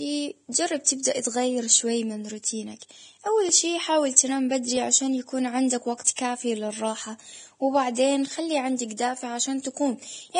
شي جرب تبدأ تغير شوي من روتينك، أول اشي حاول تنام بدري عشان يكون عندك وقت كافي للراحة وبعدين خلي عندك دافع عشان تقوم،